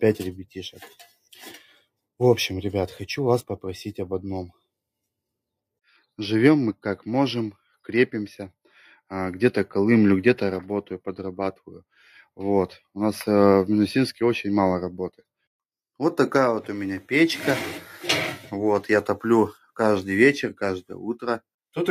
5 ребятишек. В общем, ребят, хочу вас попросить об одном. Живем мы как можем, крепимся, а, где-то колымлю, где-то работаю, подрабатываю. Вот. У нас э, в Минусинске очень мало работы. Вот такая вот у меня печка. Вот, я топлю каждый вечер, каждое утро. Тут